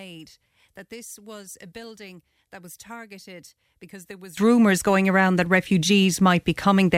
made that this was a building that was targeted because there was rumours going around that refugees might be coming